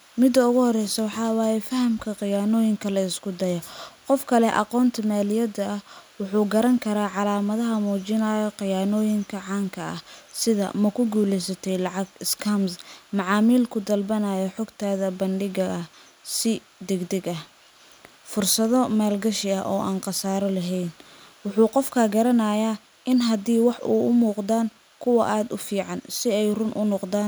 Mida oogu horeysa waxaa waye qayaanoyinka laiskudaya. Qofkale aqoonta maaliyada ah wuxuu garankaraa calaamadha muujinaya qayaanoyinka caanka ah sidha makuguleysate lacag scarms macaamilku dalbanaaya xogtadha bandiga ah si dagdag ah. Fursadho maalgashi ah oo an qasaaro laheyn. Wuxu qofka garanaaya in hadi uu wax uu umuuqdaan kuwa aad ufiican si ey run unoqda